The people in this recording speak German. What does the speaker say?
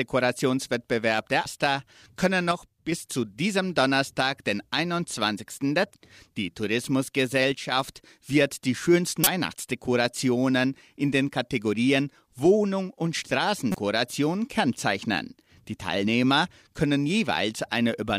Weihnachtsdekorationswettbewerb der ASTA können noch bis zu diesem Donnerstag, den 21. Dezember, Die Tourismusgesellschaft wird die schönsten Weihnachtsdekorationen in den Kategorien Wohnung und Straßendekoration kennzeichnen. Die Teilnehmer können jeweils eine